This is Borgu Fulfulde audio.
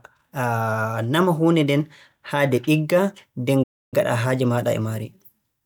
nama huunde nden haa nde ɗigga, nden ngaɗaa haaje maaɗa e maare.